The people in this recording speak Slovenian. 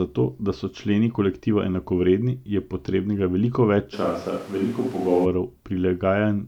to, da so členi kolektiva enakovredni, je potrebnega veliko več časa, veliko pogovorov, prilagajanj,